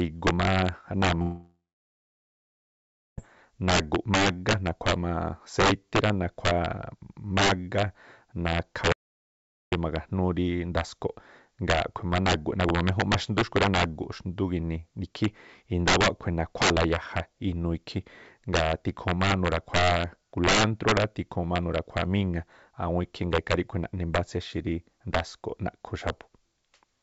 mari̱gu má náa̱ nagu̱ꞌ mágá, nakhuáá má seití rá, nakhuáá mágá, na̱kha mañgajnúú rí ndasko̱ꞌ. Ngaa̱ a̱ꞌkhui̱ má nague̱ꞌ nagu̱ma méjúúnꞌ má xndú xkhurá, naꞌgu̱ xndú ginii ikhí, índáwáá a̱ꞌkhui̱ nakhuáa̱la yaja inuu ikhí. Ngaa̱ tikhuun má nura̱khuáá kulántrú rá, tikhuu má nura̱khuáá míŋa̱ awúún ikhi, ngaa̱ ikhaa ríꞌkhui̱ naꞌni mba tséxi̱ ri ndasko̱ꞌ naꞌkhu̱ xa̱bu̱.